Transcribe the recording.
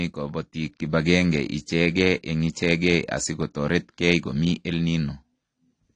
kobitiik kibagenge ichegee eng ichegee asi kotoretgei Komii EL Nino